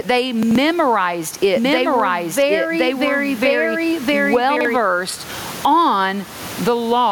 they memorized it they were very very very well versed on the law